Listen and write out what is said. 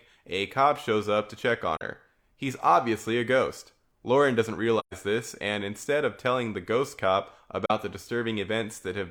a cop shows up to check on her. He's obviously a ghost. Lauren doesn't realize this, and instead of telling the ghost cop about the disturbing events that have